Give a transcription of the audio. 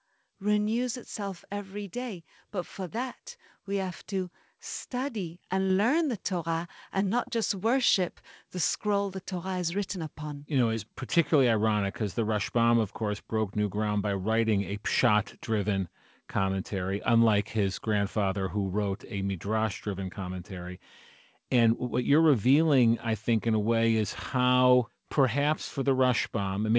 renews itself every day. But for that, we have to study and learn the Torah and not just worship the scroll the Torah is written upon. You know, it's particularly ironic because the Rashbam, of course, broke new ground by writing a pshat driven commentary, unlike his grandfather who wrote a midrash driven commentary. And what you're revealing, I think, in a way, is how perhaps for the Rashbam, and